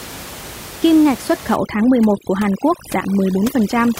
Kim ngạch xuất khẩu tháng 11 của Hàn Quốc giảm 14%.